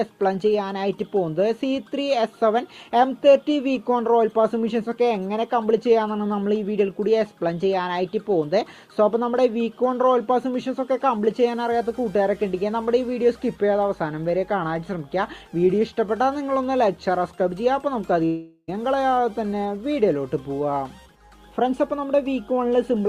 explain ചെയ്യാനായിട്ട് പോകുന്നത് C three S seven M thirty week one royale pass missions ഒക്കെ എങ്ങനെ കംപ്ലീറ്റ് ചെയ്യാമെന്നാണ് നമ്മൾ ഈ വീഡിയോയിൽ കൂടി എക്സ്പ്ലെയിൻ ചെയ്യാനായിട്ട് പോകുന്നത് സോ അപ്പോൾ നമ്മുടെ വീക്കോൺ റോയൽ പാസ് മിഷൻസ് ഒക്കെ കംപ്ലീറ്റ് ചെയ്യാൻ അറിയാത്ത കൂട്ടുകാരൊക്കെ ഉണ്ടെങ്കിൽ നമ്മുടെ ഈ വീഡിയോ സ്കിപ്പ് ചെയ്യാതെ അവസാനം വരെ കാണാൻ ശ്രമിക്കുക വീഡിയോ ഇഷ്ടപ്പെട്ടാൽ നിങ്ങളൊന്ന് ലൈക്ക് ഷെയർ സബ്സ്ക്രൈബ് ചെയ്യുക അപ്പോൾ നമുക്കധികം സമയം കളയാതെ തന്നെ വീഡിയോയിലോട്ട് പോവാം ഫ്രണ്ട്സ് അപ്പോൾ നമ്മുടെ വീക്ക് വണ്ണിൽ